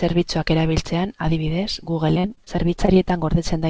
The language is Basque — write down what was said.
zerbitzuak erabiltzean, adibidez, Google-en zerbitzarietan gordetzen